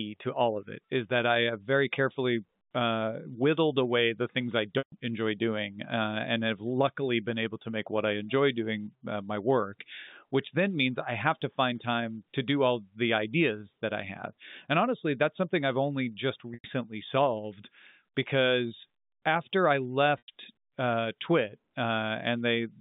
to all of it is that I have very carefully uh, whittled away the things I don't enjoy doing, uh, and have luckily been able to make what I enjoy doing uh, my work, which then means I have to find time to do all the ideas that I have. And honestly, that's something I've only just recently solved because after I left uh, Twit uh, and they